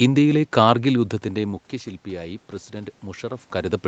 ഇന്ത്യയിലെ കാർഗിൽ യുദ്ധത്തിൻ്റെ മുഖ്യശിൽപിയായി പ്രസിഡണ്ട് മുഷറഫ് കരുതപ്പെട്ടിരുന്നു.